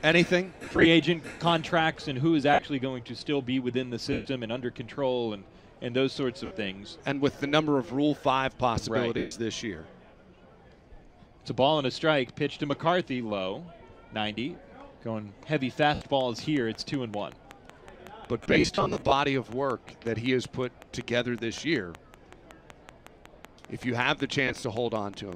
anything free agent contracts and who is actually going to still be within the system and under control and and those sorts of things. And with the number of Rule 5 possibilities right. this year. It's a ball and a strike, pitch to McCarthy low, 90. Going heavy fastballs here, it's 2 and 1. But based on the body of work that he has put together this year, if you have the chance to hold on to